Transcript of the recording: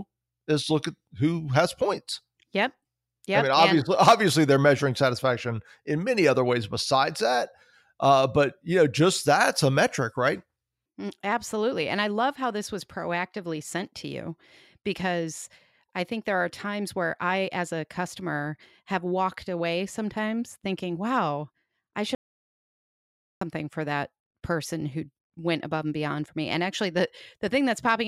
is look at who has points. Yep. Yep. I mean, obviously, and- obviously, they're measuring satisfaction in many other ways besides that. Uh, but you know, just that's a metric, right? Mm, absolutely. And I love how this was proactively sent to you because I think there are times where I, as a customer, have walked away sometimes thinking, wow, I should something for that person who went above and beyond for me. And actually, the, the thing that's popping